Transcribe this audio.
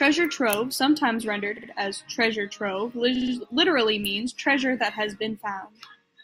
"Treasure trove", sometimes rendered "treasure-trove", literally means "treasure that has been found".